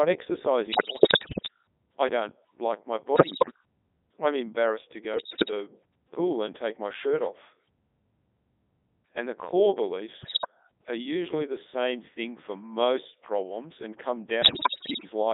exercising more. I don't like my body. I'm embarrassed to go to the pool and take my shirt off. And the core beliefs are usually the same thing for most problems and come down to things like